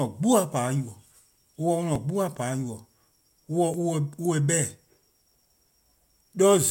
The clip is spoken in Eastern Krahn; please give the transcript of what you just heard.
'nor :gwlor or se :or-a'a: 'gbu-a po-a yubo:, on se an-a'a: 'gbu-a po-a yubo, on se-eh 'beh-dih:. 'De